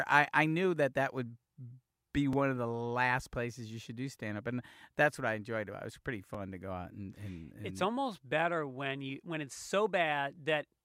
I, I knew that that would be one of the last places you should do stand up and that's what i enjoyed about it. was pretty fun to go out and, and, and, it's almost better when you when it's so bad that